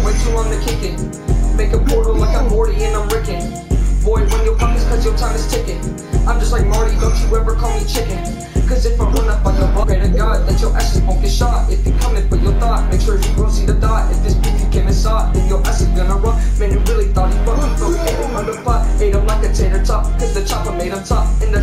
just like Marty, don't you ever call me chicken. Cause if I run up on your pray to God that your ass won't get shot. If you coming for your thought, make sure you don't see the dot. If this beef you came inside, then your ass is gonna rot. Man, you really thought he fucked. Go get him on the pot, ate him like a tater top. Cause the chopper made him top, and that's